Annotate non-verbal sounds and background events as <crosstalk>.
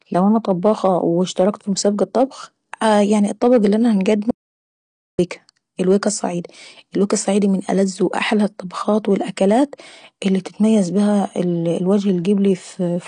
لو انا طباخة <hesitation> اشتركت في مسابقة طبخ الطبق اللي انا هنقدمه الويكي (الويكة الصعيداي). الويكةالصعيدي من ألذ واجمل الاكلات اللي بيتميز بيها الوجه القبلي في